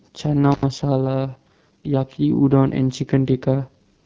Chana Masala Yaki Udon and Chicken Tikka